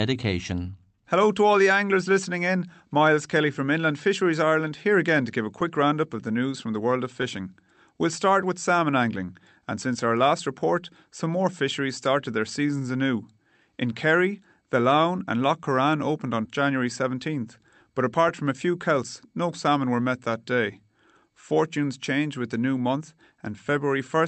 dedication. Hello to all the anglers listening in. Miles Kelly from Inland Fisheries Ireland here again to give a quick roundup of the news from the world of fishing. We'll start with salmon angling, and since our last report, some more fisheries started their seasons anew. In Kerry, the Laune and Loch Moran opened on January 17th, but apart from a few kelts, no salmon were met that day. Fortunes changed with the new month, and February 1st